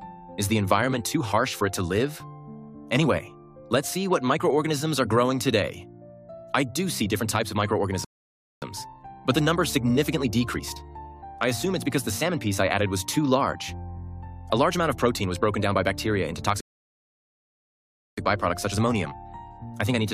Is the environment too harsh for it to live? Anyway, let's see what microorganisms are growing today. I do see different types of microorganisms, but the number significantly decreased. I assume it's because the salmon piece I added was too large. A large amount of protein was broken down by bacteria into toxic byproducts such as ammonium. I think I need to